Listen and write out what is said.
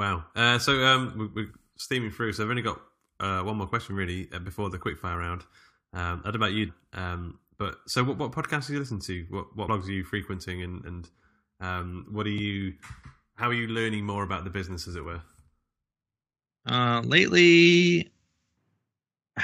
Wow. Uh, so um, we're, steaming through. So I've only got uh, one more question really uh, before the quick fire round. Um, I don't know about you, Um, but so what, what podcasts do you listen to? What what blogs are you frequenting, and and um, what are you? How are you learning more about the business, as it were? Uh, lately, I